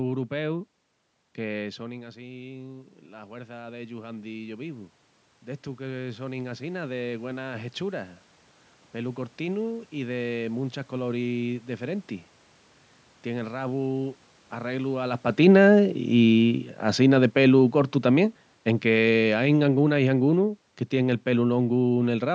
uropeus que sonin assín la huerça dellus andi yo vivu, d'estus que sonin assina de güenas hechuras, pelu cortinu i de munchas coloris deferentis. Tién el rabu arreglu alas patinas i assina de pelu cortu tamién, enque áin angunas i angunus que tién el pelu longu nel